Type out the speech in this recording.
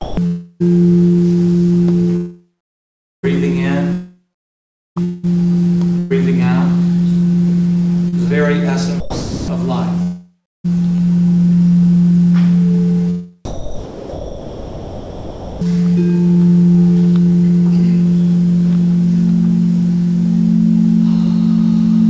Breathing in, breathing out, the very essence of life.